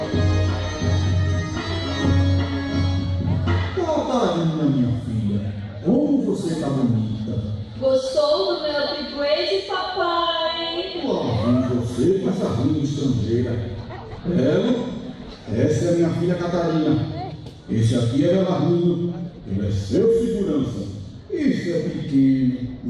minha filha, como você está bonita. Gostou do meu triplete, papai? família estrangeira. Ela, é, essa é minha filha Catarina. Esse aqui é Belarmino. Ele é seu segurança. Esse é pequeno,